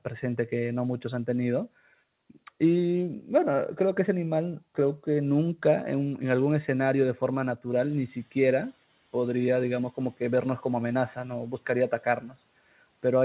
presente que no muchos han tenido. Y bueno, creo que ese animal, creo que nunca en, un- en algún escenario de forma natural, ni siquiera podría, digamos, como que vernos como amenaza, ¿no? Buscaría atacarnos. Pero